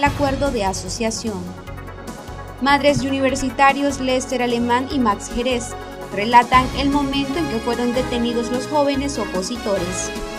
acuerdo de asociación. Madres de universitarios Lester Alemán y Max Jerez relatan el momento en que fueron detenidos los jóvenes opositores.